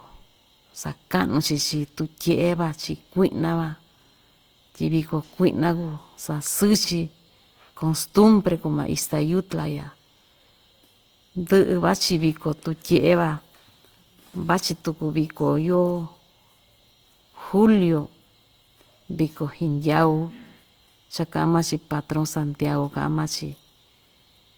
sa'kanu‑chi chi tutye'e van chi kui'na van tyi viko kui'na kuu sa'a sɨɨ‑chi kostumbre kuu maa ixtayutla ya, ndɨ'ɨ vachi viko tutye'e van vachi tuku viko yoo julio viko hndyau cha ka'an maa‑chi patron santiago ka'an maa‑chi